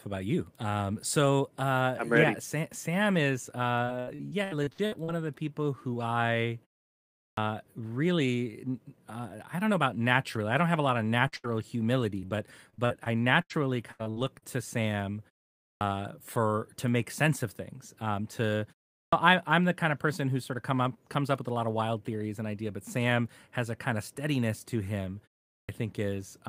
about you. Um, so uh, yeah, Sam, Sam is uh, yeah legit one of the people who I uh, really uh, I don't know about naturally. I don't have a lot of natural humility, but but I naturally kind of look to Sam uh, for to make sense of things. Um, to know, I, I'm the kind of person who sort of come up comes up with a lot of wild theories and idea, but Sam has a kind of steadiness to him think is